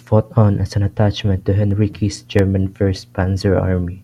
fought on as an attachment to Heinrici's German First Panzer Army.